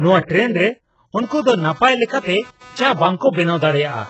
ᱱᱚᱶᱟ ᱴᱨᱮᱱ ᱨᱮ ᱩᱱᱠᱩ ᱫᱚ ᱱᱟᱯᱟᱭ ᱞᱮᱠᱟᱛᱮ ᱪᱟ ᱵᱟᱝᱠᱚ ᱵᱮᱱᱟᱣ ᱫᱟᱲᱮᱭᱟᱜᱼᱟ